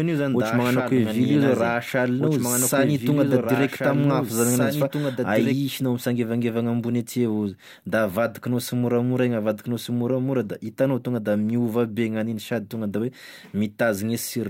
io zany da asaly gn'any enazy ohatry magnano ako e vily io zao raha asalinao izy s'ania tonga da direct amegn'afo zany gn'aninao anazy fa ahisinao misangevangevana ambony aty avao izy da avadikinao simoramora, igny avadikinao simoramora da hitanao tonga da miova be gn'aniny sady tonga da hita hoe mitazone sirony